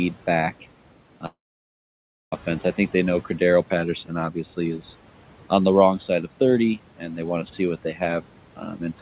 back offense. I think they know Cordarrelle Patterson obviously is on the wrong side of 30, and they want to see what they have um, in